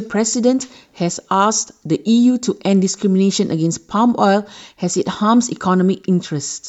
President has asked the E U to end discrimination against palm oil as it harms economic interests